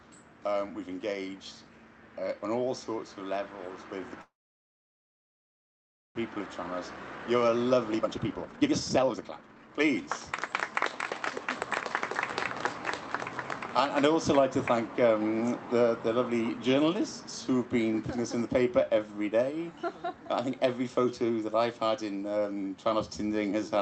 Um, we've engaged uh, on all sorts of levels with the people of Tranås. You're a lovely bunch of people. Give yourselves a clap, please. And I'd also like to thank um, the, the lovely journalists who've been putting this in the paper every day. I think every photo that I've had in um, Tranås Tidning has